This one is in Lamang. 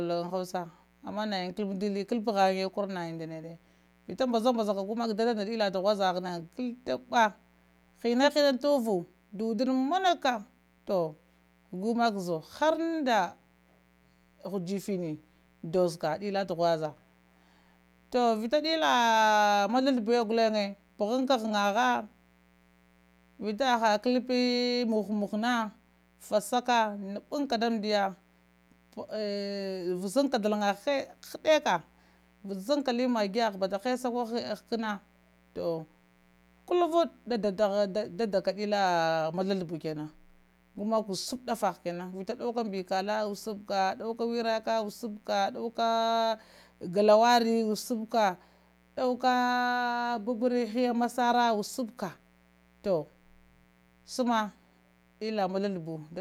nda hausa ama nayan kalpha ndili kəlpghaŋe kar nayin nɗane, vita mbaza mbazaka gumak daha nda dila tughwa zaha na ghunduba hina hina tuwuvu dudade munaka toh gumk zowo har nda hujifini dozzaka toh vita dila mathathabu gullen puhanka ghanha vita haba kəllpi mugh-mugha na fasakka ndabaŋ ka damdiya vazanka dalangaha ndam ndiya hadeka vazanka maggiyaha koh batta koh hessa koh ghəkəna toh kulvaə dadaka dila mathzlzzlabu kenan gumaka wusəpta daffaha kenan vita dauka mbirkalla wusap ka dauka wiraka wusap ka dauka gallawari wusap ka dauka babəri hiya massora wusap ka toh sama hilla maziazlabu